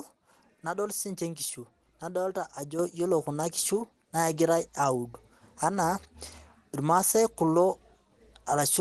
nadolita siininche nkishu ,nadolita ajo yiolo Kuna kishu naa kegirae aud anaairmaasai kulo arashu